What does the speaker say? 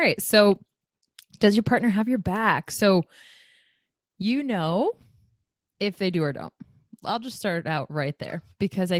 right. So, does your partner have your back? So, you know if they do or don't. I'll just start out right there because I